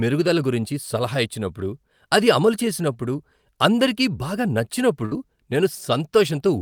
మెరుగుదల గురించి సలహా ఇచ్చినప్పుడు, అది అమలు చేసినప్పుడు, అందరికీ బాగా నచ్చినప్పుడు నేను సంతోషంతో